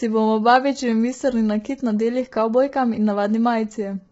si bomo babičin biserni nakit nadeli h kavbojkam in navadni majici.